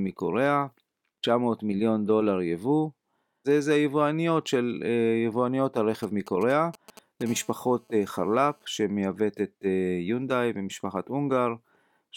מקוריאה, 900 מיליון דולר יבוא, זה, איזה יבואניות של אה, יבואניות הרכב מקוריאה, למשפחות אה, חרל"פ שמייבאת את אה, יונדאי ומשפחת הונגר